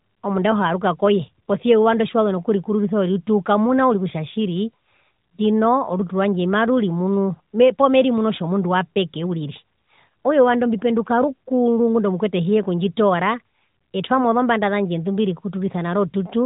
omundu auhe aarukakoye posia eyuva ndo tjiwazu nokurikutura orutu okumuna uriri tjiri ndino orutu rwandje marurimunu poo merimunu otjomundu wapeke uriri okutja eyuva ndo mbipenduka rukuru ngunda omukwetu ehiye kundjitoora etwamo zombanda zandje ndumbirukuturisa naro tutu